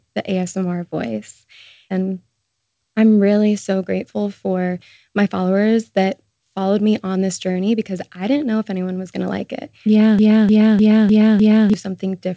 the ASMR voice. And I'm really so grateful for my followers that followed me on this journey because I didn't know if anyone was going to like it. Yeah. something